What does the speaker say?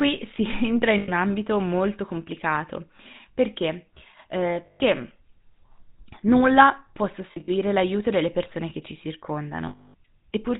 Qui si entra in ambito molto complicato perché, eh, perché nulla può sostituire l'aiuto delle persone che ci circondano e